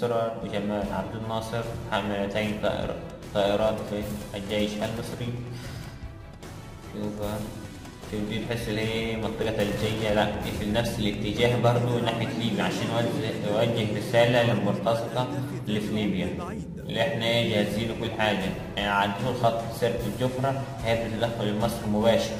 مسترار وجمال عبد الناصر حاملتين طائرات في الجيش المصري شوفها تبتدي تحس ان هي منطقة الجيه لا في نفس الاتجاه برضو ناحية ليبيا عشان أوجه رسالة للمرتزقة اللي في ليبيا اللي احنا جاهزين لكل حاجة يعني على طول خط سيرة الجفرة هي بتدخل مصر مباشر